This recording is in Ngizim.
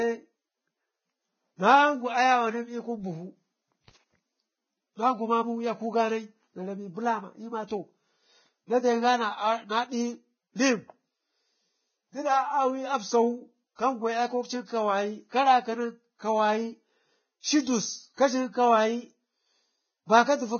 sai nangwe ayawa nim l'kun buhu nangwe mamu l'akuganai narami bulama lmato nadenga da dik nim ɗiɗa awe apsawu kan kwe aikwakcin ka wayi ƙa rakgnen kawayi shii dus kajin kadamu baka duvu